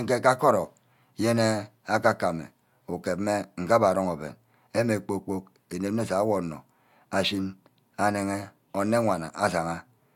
yenghe ka-ke orock, yene aa-ka mme mme ukep mme nga abe ashin irong ouen, bene kpor-kpork erene ja awor onor ashin anege orne wana